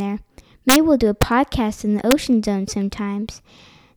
there. Maybe we'll do a podcast in the ocean zone sometimes.